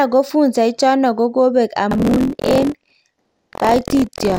ko funza ichano kokopek amun en katitinan